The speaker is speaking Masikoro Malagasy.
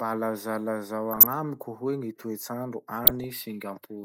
Mba lazalazao agnamiko hoe gny toetsandro agny Singapour?